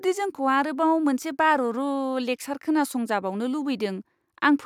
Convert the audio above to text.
दि जोंखौ आरोबाव मोनसे बारुरु लेक्सार खोनासंजाबावनो लुबैदों आं